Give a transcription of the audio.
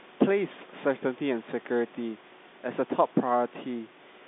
place safety and security as the top priority